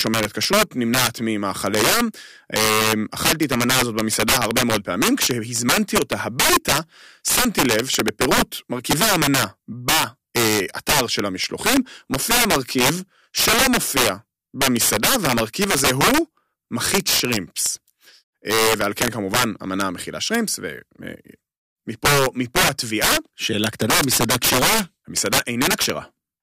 שומרת כשרות, נמנעת ממאכלי ים. אה, אכלתי את המנה הזאת במסעדה הרבה מאוד פעמים. כשהזמנתי אותה הביתה, שמתי לב שבפירוט מרכיבי המנה באתר של המשלוחים, מופיע מרכיב שלא מופיע במסעדה, והמרכיב הזה הוא מחית שרימפס. אה, ועל כן כמובן המנה מכילה שרימפס, ומפה אה, התביעה. שאלה קטנה, מסעדה כשרה? המסעדה איננה כשרה.